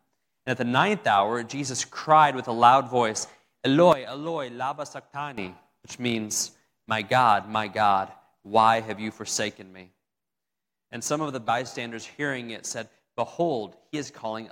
And at the ninth hour, Jesus cried with a loud voice, Eloi, Eloi, lama sabachthani, which means, My God, my God, why have you forsaken me? And some of the bystanders hearing it said, Behold, he is calling